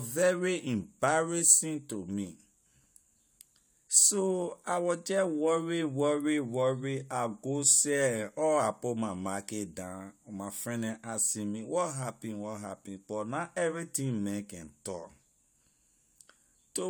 very embarrassing to me so I was jeh worry worry worry I go seh and all I put my market down my friend neh asking me what happen what happen but na everything man can talk to